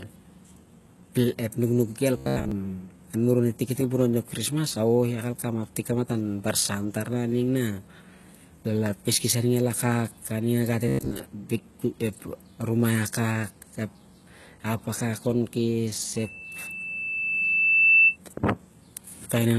ep nuknukik el kam, an murun itik ep bon'ot- in- toh girismas, ao- ia- kal kamap itik kamatan barsan tar larning nah ep kheskes aning el akak, aning a gat ep rumai akak, ep ap akak khon khes, ap kai